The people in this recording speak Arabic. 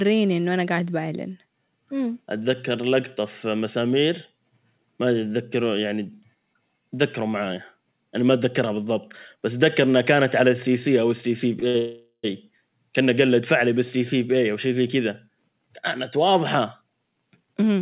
انه انا قاعد بعلن اتذكر لقطه في مسامير ما اتذكر يعني تذكروا معايا انا ما اتذكرها بالضبط بس اتذكر انها كانت على السي سي او السي سي بي اي كنا قال ادفع لي بالسي سي بي اي او شيء زي كذا كانت واضحه امم